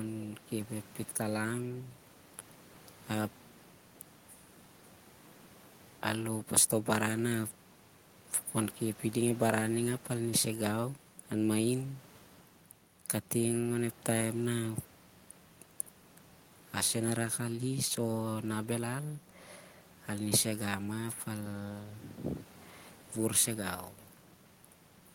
khep ep pitkalang ap al lou pas toh baran na al laun mahin ap na arak al is o anisai gau mah al wur sai gau